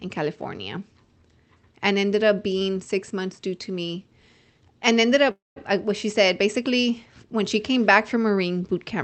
in California, and ended up being six months due to me, and ended up uh, what she said basically when she came back from Marine boot camp,